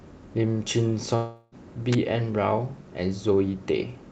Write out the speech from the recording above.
Lim Chin Siong B N Rao and Zoe Tay